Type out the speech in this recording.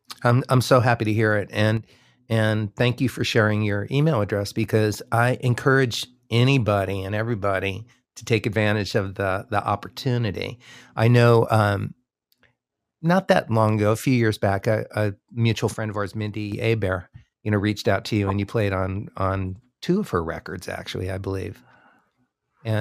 I'm I'm so happy to hear it, and and thank you for sharing your email address because I encourage anybody and everybody to take advantage of the the opportunity. I know um, not that long ago, a few years back, a, a mutual friend of ours, Mindi Abair, you know, reached out to you and you played on on two of her records, actually, I believe. And